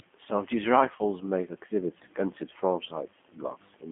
Some of these rifles may exhibit canted front sight blocks and